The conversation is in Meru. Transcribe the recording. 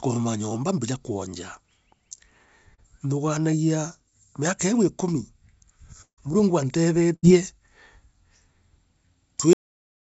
kuruma nyomba ntikeeje kwonja ntuuganagia miaka iiu ikumi Murungu aantethetie twina